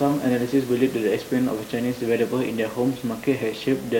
some analysts believe that the experience of Chinese developers in their homes market has shaped their